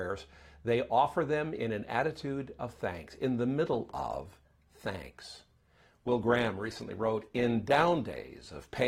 prayers, they offer them in an attitude of thanks, in the middle of thanks. Will Graham recently wrote In down days of pain